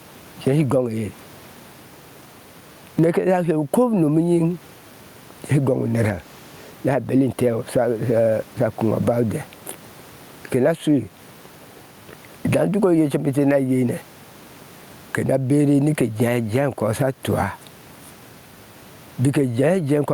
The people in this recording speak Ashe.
jehi igɔŋ onerha na beli inte ŋo sha kuiŋo a ba odɛ ke nashui idan duk oye ente na yeinɛ kena shuii idan duk oye ente na yeinɛ ke na berii nike jea jea ekɔsha tua bik ejea jea ekɔ